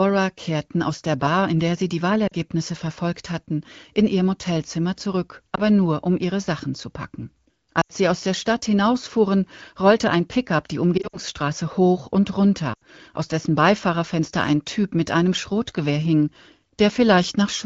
Flora kehrten aus der Bar, in der sie die Wahlergebnisse verfolgt hatten, in ihr Motelzimmer zurück, aber nur, um ihre Sachen zu packen. Als sie aus der Stadt hinausfuhren, rollte ein Pickup die Umgehungsstraße hoch und runter, aus dessen Beifahrerfenster ein Typ mit einem Schrotgewehr hing, der vielleicht nach